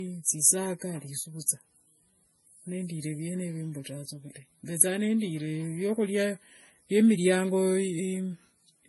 thisaka lisutha. Nendile vienevo, mbulirasa vulai. Mbethanga nendire vyakhulia